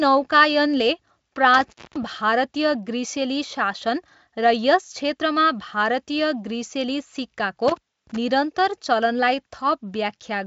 परिनौकायनले प्राचीन भारतीय ग्रिसेली शासन र यस क्षेत्रमा भारतीय ग्रिसेली सिक्काको निरन्तर चलनलाई थप व्याख्या